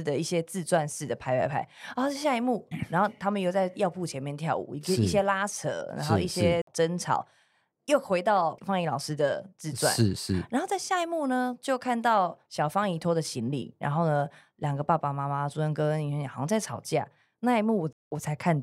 的一些自传式的拍拍拍，然后下一幕，然后他们又在药铺前面跳舞，一些拉扯，然后一些争吵，又回到方怡老师的自传。是是。然后在下一幕呢，就看到小方怡拖的行李，然后呢，两个爸爸妈妈、朱恩哥跟林俊好像在吵架。那一幕我我才看